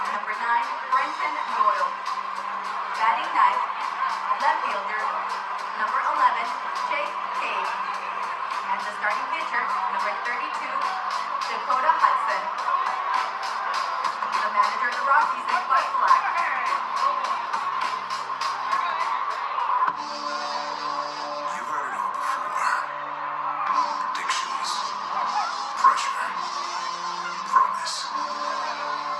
number nine, Brenton Doyle. Batting ninth, left fielder, number 11, Jake Cave. And the starting pitcher, number 32, Dakota Hudson. The manager of the Rockies